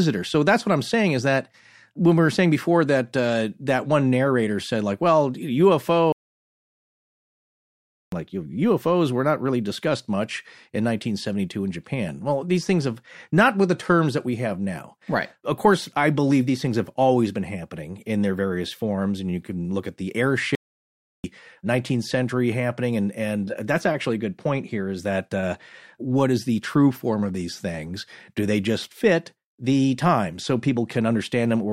visitor. So that's what I'm saying is that – when we were saying before that uh, that one narrator said like, well, UFO, like, UFOs were not really discussed much in 1972 in Japan. Well, these things have not with the terms that we have now. Right. Of course, I believe these things have always been happening in their various forms, and you can look at the airships the 19th century happening, and and that's actually a good point here is that uh, what is the true form of these things? Do they just fit? the time so people can understand them, or